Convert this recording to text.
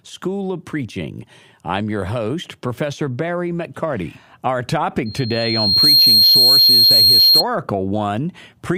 School of Preaching. I'm your host, Professor Barry McCarty. Our topic today on Preaching Source is a historical one